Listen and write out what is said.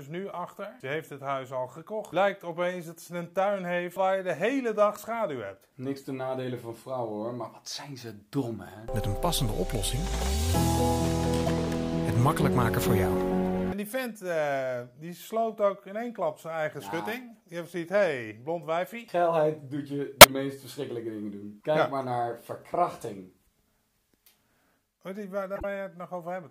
nu achter. Ze heeft het huis al gekocht. Lijkt opeens dat ze een tuin heeft waar je de hele dag schaduw hebt. Niks te nadelen van vrouwen hoor, maar wat zijn ze dom hè? Met een passende oplossing. Het makkelijk maken voor jou. En die vent, uh, die sloopt ook in één klap zijn eigen schutting. Je hebt zoiets, hé, hey, blond wijfie. Geilheid doet je de meest verschrikkelijke dingen doen. Kijk maar naar verkrachting waar, daar waar je het nog over hebben,